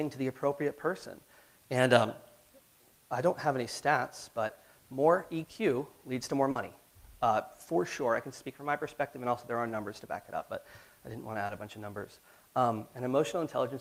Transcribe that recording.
to the appropriate person. And um, I don't have any stats, but more EQ leads to more money. Uh, for sure, I can speak from my perspective, and also there are numbers to back it up, but I didn't want to add a bunch of numbers. Um, and emotional intelligence